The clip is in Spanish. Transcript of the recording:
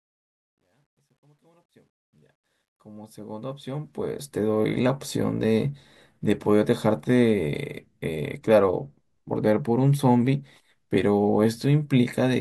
¿ya? eso es como que una opción, ¿ya? Como segunda opción, pues te doy la opción de, de poder dejarte, eh, claro, morder por un zombie, pero esto implica de